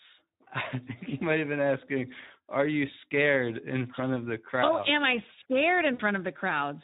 I think he might have been asking, "Are you scared in front of the oh, crowd?" Oh, am I scared in front of the crowds?